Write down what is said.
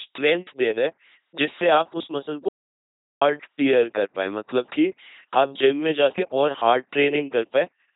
strength दे रहा है जिससे आप उस मसल को हार्ड टीयर कर पाए मतलब कि आप जिम में जाके और हार्ड ट्रेनिंग कर पाए